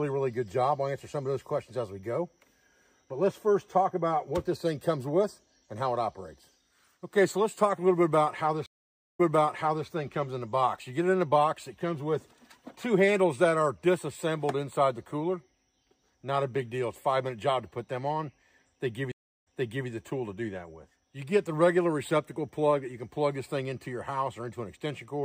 really good job. I'll answer some of those questions as we go. But let's first talk about what this thing comes with and how it operates. Okay, so let's talk a little bit about how this thing comes in the box. You get it in the box. It comes with two handles that are disassembled inside the cooler. Not a big deal. It's a five-minute job to put them on. They give you the tool to do that with. You get the regular receptacle plug that you can plug this thing into your house or into an extension cord